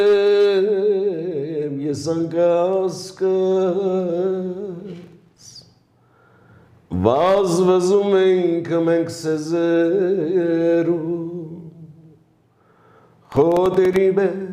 ես անգասկս վազվզում ենք մենք սեզերու խոտերի